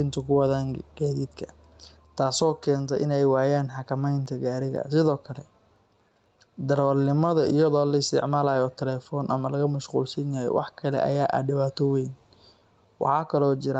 ku wadaan gaadiidka, taasoo keenta in ay waayaan xakamaynta gaariga. Sidoo kale, darawalnimada iyadoo la isticmaalayo telefoon ama laga mashquulsan yahay wax kale ayaa ah dhibaato weyn. Waxaa kaloo jira